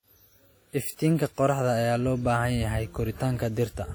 Iftiinka qorraxda ayaa loo baahan yahay koritaanka dhirta.